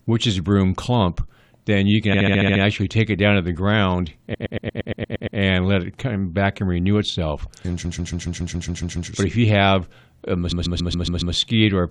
witch's broom clump, then you can actually take it down to the ground and let it come back and renew itself. Interesting. But if you have a mesquite or a